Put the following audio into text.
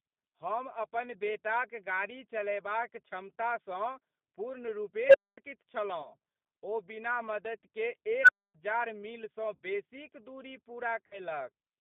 हम अपन बेटाक गाड़ी चलयबाक क्षमतासँ पूर्णरूपेण चकित छलहुँ! ओ बिना मदतिक एक हजार मीलसँ बेसीक दूरी पूरा कयलक!